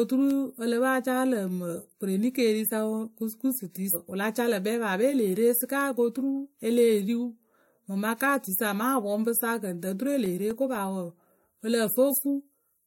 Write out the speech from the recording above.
o turu ǝ lǝ pɨ a caa lǝ̈ mǝǝ pwrenenikeeriwǝ sa kusǝkusǝtui paape e lee re sɩka ko turu e lee ri wǝ mǝŋ makatui sa amaa apɔŋpǝ sa ǝkǝŋtǝ oturu e lee re kopaa wǝǝ ǝ lǝh fǝ fuu.